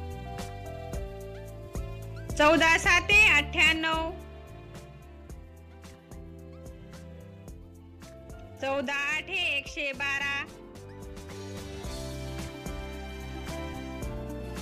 चौदा साते अठ्ठ्याण्णव चौदा आठ हे एकशे बारा